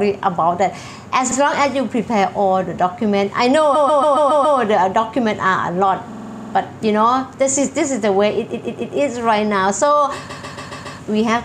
about that as long as you prepare all the document i know the document are a lot but you know this is this is the way it is right now so we have